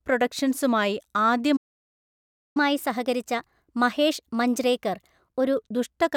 പ്രൊഡക്ഷൻസുമായി ആദ്യമായി സഹകരിച്ച മഹേഷ് മഞ്ജ്രേക്കർ ഒരു